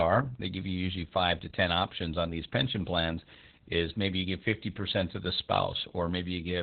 are they give you usually five to ten options on these pension plans. Is maybe you give fifty percent to the spouse, or maybe you give